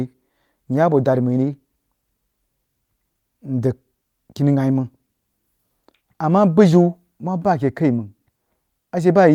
nyabo dad mai ri ndog kini yanhyi məng amma bujiu ma ba ke kai məng ashe bah